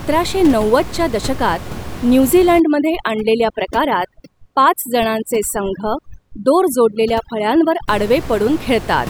सतराशे नव्वदच्या दशकात न्यूझीलंडमध्ये आणलेल्या प्रकारात, पाचजणांचे संघ, दोर जोडलेल्या फळ्यांवर आडवे पडून खेळतात.